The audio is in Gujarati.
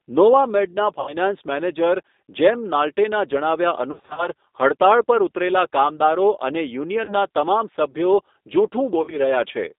નોવામેડનાં ફાયનાન્સ મેનેજર જેમ નાલ્ટેનાં જણાવ્યા અનુસાર, હડતાળ પર ઉતરેલા કામદારો અને યુનિયનનાં તમામ સભ્યો જૂઠું બોલી રહ્યા છે.